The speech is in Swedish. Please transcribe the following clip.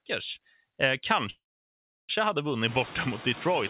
Packers eh, kanske hade vunnit borta mot Detroit.